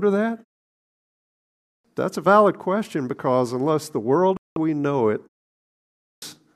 that? that's a valid question because unless the world we know it